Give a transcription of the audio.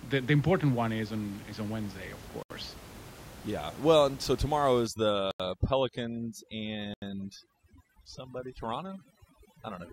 the the important one is on is on Wednesday, of course. Yeah. Well, and so tomorrow is the Pelicans and somebody Toronto. I don't know who